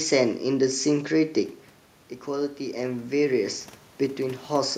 is an idiosyncratic equality and various between horses